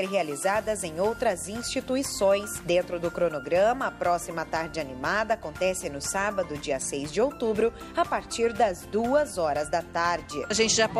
realizadas em outras instituições. Dentro do cronograma, a próxima tarde animada acontece no sábado, dia 6 de outubro, a partir das 2 horas da tarde. A gente já